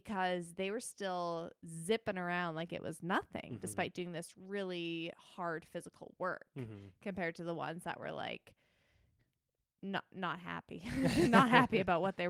because they were still zipping around like it was nothing mm-hmm. despite doing this really hard physical work mm-hmm. compared to the ones that were like not not happy not happy about what they